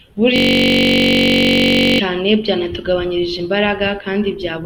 Buriya cyane byanatugabanyirije imbaraga kandi